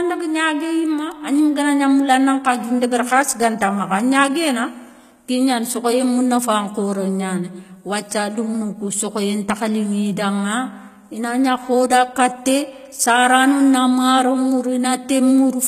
daga gnagué yima, a gnimé gana gna moula a na ŋadiou ndébéri khalssi ganta makha a gnagué na. Ké gnani sokhoyé mounafa nkhoré gnani, wathia lémounou nkou sokhoyé ntakha liŋin daŋa, i na gna khoda katé sarano na maro mourou i na té mourou,